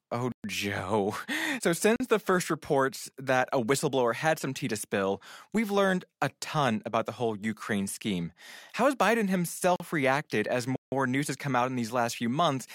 Oh, Joe. So, since the first reports that a whistleblower had some tea to spill, we've learned a ton about the whole Ukraine scheme. How has Biden himself reacted as more news has come out in these last few months